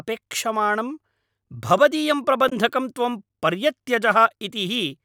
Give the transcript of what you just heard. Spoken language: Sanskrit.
अपेक्षमाणं भवदीयं प्रबन्धकं त्वं पर्यत्यजः इति हि